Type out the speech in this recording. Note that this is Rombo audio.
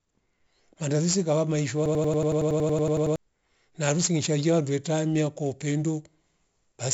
maandili kava maishwa na harusi ngeshia iya ndwetamia kwa upendo basi